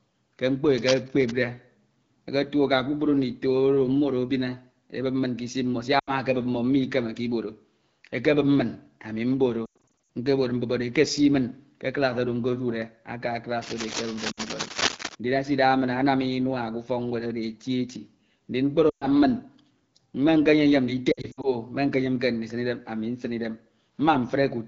ke mkpo ekepepde. Elektu aka kpukpru ndito oro mmodo ebine, e bup min ke isi mmo, siak ama ekebup mmo, mmo ikemeke iboro. Ekebup min ami mboro, nkeboro mbup oro e kesi nun ke class oro nkedude aka class oro ekebupde mkume oro. Ndin esida min anam unua eti eti. Mkpo oro min me nkeyenyen nditek ifiḳ.̣̣. O, me nkeyemke ndisin idem anu nsiñ idem mma mfereke